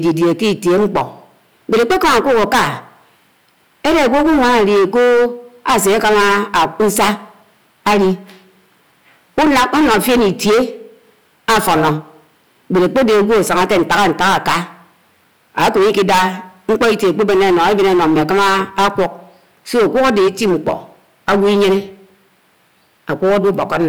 dídíé ké Itiè ṉkpo̱ áde ákpekámá ákúk áká, eláwó ágw̄o wán álie kò, ásekámá nsá áli, úṉo fiēn Itiē áfoṉo ákpēds ágẃo ásáháke ṉtáhā ntáhá áká, ákem̱e Ikidù ṉkpo Itiá ekepèbene eṉ́o, ebén éno mm̱ékúmú ákúk. ákúk áde eti ṉḱpo ágẃo Iyeṉe, ákúk áde úbọkọ